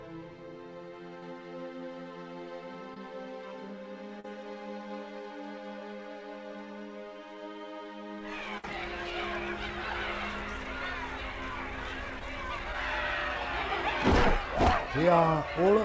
We are, all of